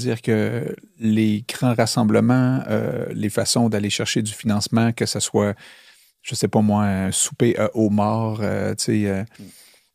que les grands rassemblements, les façons d'aller chercher du financement, que ce soit je sais pas moi, un souper euh, au mort, euh, tu euh, mm.